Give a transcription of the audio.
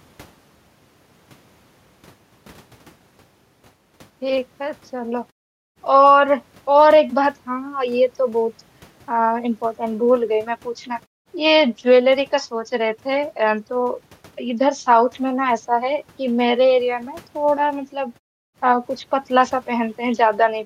ठीक है चलो और और एक बात हाँ ये तो बहुत आ, इम्पोर्टेंट भूल गई मैं पूछना ये ज्वेलरी का सोच रहे थे अ, तो इधर साउथ में ना ऐसा है कि मेरे एरिया में थोड़ा मतलब अ, कुछ पतला सा पहनते हैं ज्यादा नहीं